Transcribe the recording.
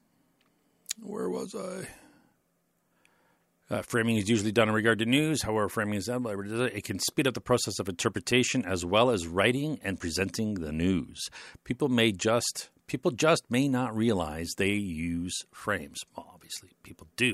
where was I? Uh, framing is usually done in regard to news. However, framing is done, it can speed up the process of interpretation as well as writing and presenting the news. People may just people just may not realize they use frames. Well, obviously, people do.